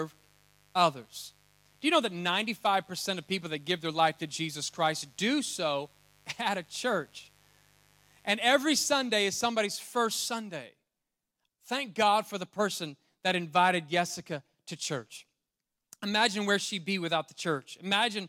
others. Do you know that 95% of people that give their life to Jesus Christ do so at a church? And every Sunday is somebody's first Sunday. Thank God for the person that invited Jessica to church. Imagine where she'd be without the church. Imagine